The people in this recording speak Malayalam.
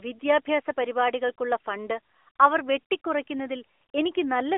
വിദ്യാഭ്യാസ പരിപാടികൾക്കുള്ള ഫണ്ട് അവർ വെട്ടിക്കുറയ്ക്കുന്നതിൽ എനിക്ക് നല്ല